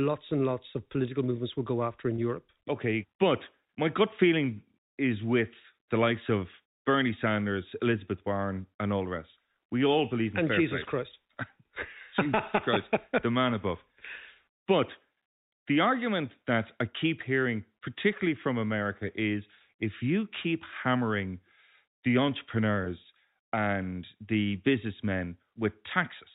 lots and lots of political movements will go after in Europe. Okay. But my gut feeling is with the likes of Bernie Sanders, Elizabeth Warren, and all the rest. We all believe in and fair Jesus play. Christ. Jesus Christ, the man above. But the argument that I keep hearing, particularly from America, is if you keep hammering the entrepreneurs and the businessmen with taxes,